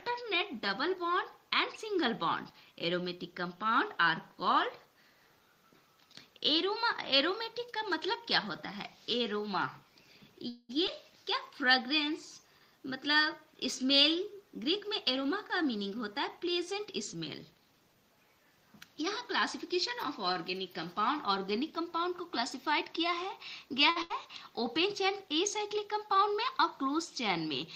alternate double bond and single bond aromatic compound are called aroma aromatic का मतलब क्या होता है एरोमा ये क्या फ्रेग्रेंस मतलब स्मेल ग्रीक में एरोमा का मीनिंग होता है प्लेजेंट स्मेल यहाँ classification of organic compound organic compound को क्लासिफाइड किया है गया है open chain acyclic compound में और क्लोज चैन में